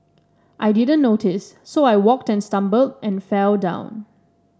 I didn't notice so I walked and stumbled and fell down